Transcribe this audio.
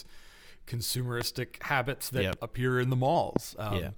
consumeristic habits that yep. appear in the malls. Um, yeah.